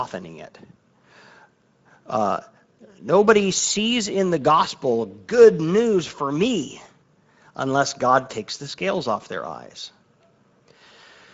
softening it. Uh, nobody sees in the gospel good news for me unless God takes the scales off their eyes.